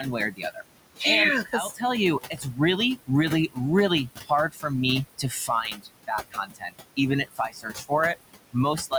way or the other? Yeah, and I'll tell you, it's really, really, really hard for me to find that content even if I search for it. Most